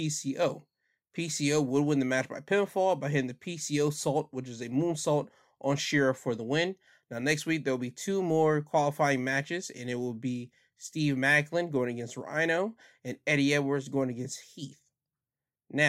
PCO. PCO would win the match by pinfall by hitting the PCOsault, which is a moonsault on Shera for the win. Now, next week there will be two more qualifying matches, and it will be Steve Maclin going against Rhino, and Eddie Edwards going against Heath. Now,